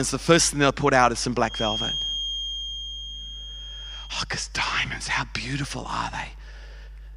the first thing they'll put out is some black velvet. Oh, because diamonds, how beautiful are they?